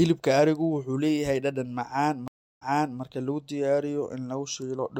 Hilibka arigu wuxuu leeyahay dhadhan macaan marka lagu diyaariyo in lagu shiilo